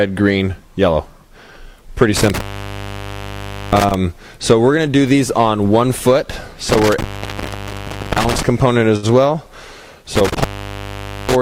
green, yellow. Pretty Um, so we're going to do these on one foot. So component as well. So